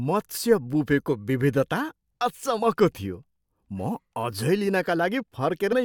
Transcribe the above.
मत्स्य बुफेको विविधता अचम्मको थियो! म अझै लिनका लागि फर्केर